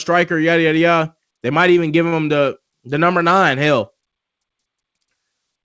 striker. Yada yada yada. They might even give him the the number nine. Hell,